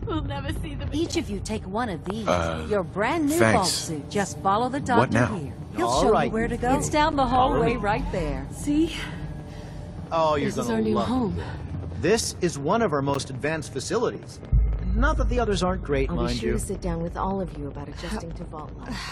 We'll never see them. Each of you take one of these. Uh, Your brand new thanks. suit. Just follow the doctor here. He'll All show right, you where to go. It's down the hallway right there. See? Oh, you're this gonna is our new home. This is one of our most advanced facilities. Not that the others aren't great, I'll mind be sure you. to sit down with all of you about adjusting how, to vault life.